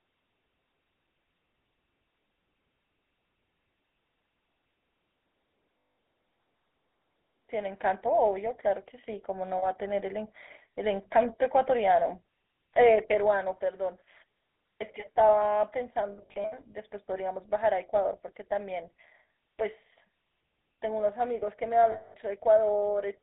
tiene encanto, obvio, claro que sí, como no va a tener el, en- el encanto ecuatoriano, eh, peruano, perdón. Es que estaba pensando que después podríamos bajar a Ecuador, porque también, pues, Tengo unos amigos que me hablan mucho de Ecuador, et-